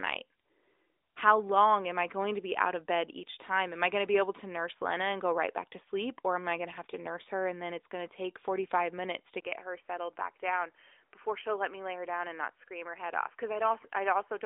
tonight? How long am I going to be out of bed each time? Am I going to be able to nurse Lena and go right back to sleep or am I going to have to nurse her and then it's going to take 45 minutes to get her settled back down before she'll let me lay her down and not scream her head off cuz I also I also